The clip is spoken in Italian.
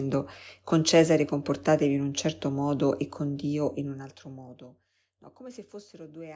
con Cesare comportatevi in un certo modo e con Dio in un altro modo, no, come se fossero due